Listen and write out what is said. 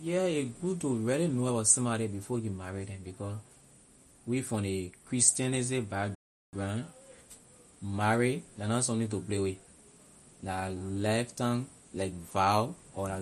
Yeah a good to really know about somebody before you marry neh because we from ley christianity background marry la na something to play with la lifetime like vow or la